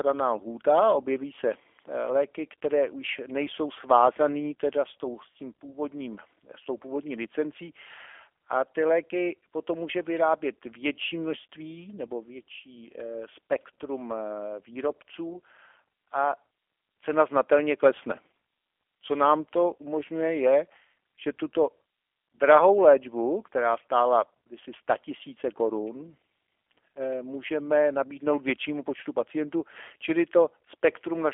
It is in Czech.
ochranná lhůta, objeví se eh, léky, které už nejsou svázané teda s, tou, s, tím původním, s tou původní licencí a ty léky potom může vyrábět větší množství nebo větší spektrum výrobců a cena znatelně klesne co nám to umožňuje, je, že tuto drahou léčbu, která stála kdysi 100 tisíce korun, eh, můžeme nabídnout většímu počtu pacientů, čili to spektrum